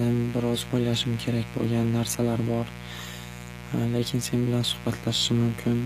biroz o'ylashim kerak bo'lgan narsalar bor lekin sen bilan suhbatlashishim mumkin